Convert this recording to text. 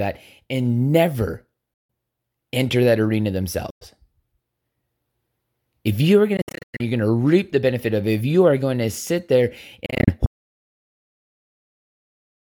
that and never enter that arena themselves. If you are going to sit there and you're going to reap the benefit of it, if you are going to sit there and not